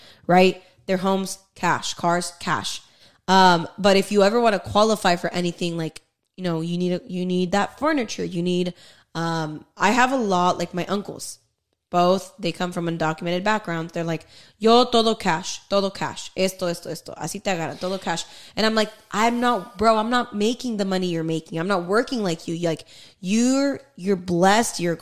right? Their homes cash. Cars, cash. Um, but if you ever want to qualify for anything, like you know, you need a, you need that furniture. You need. Um, I have a lot like my uncles. Both they come from undocumented backgrounds. They're like, yo todo cash, todo cash, esto, esto, esto, así te agarra, todo cash. And I'm like, I'm not, bro, I'm not making the money you're making. I'm not working like you. like you're you're blessed. You're a